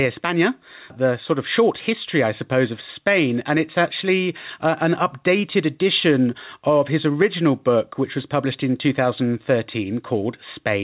España, the sort of short history, I suppose, of Spain. And it's actually uh, an updated edition of his original book, which was published in 2013, called Spain